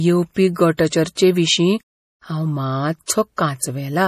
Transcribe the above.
येवपी गट चर्चे विशीं हांव मात्सो कांचवेलां.